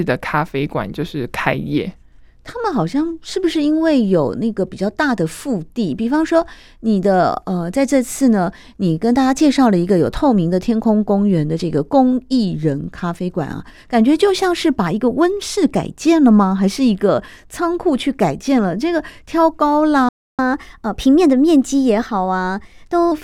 的咖啡馆，就是开业。他们好像是不是因为有那个比较大的腹地？比方说你的呃，在这次呢，你跟大家介绍了一个有透明的天空公园的这个工艺人咖啡馆啊，感觉就像是把一个温室改建了吗？还是一个仓库去改建了？这个挑高啦，呃，平面的面积也好啊，都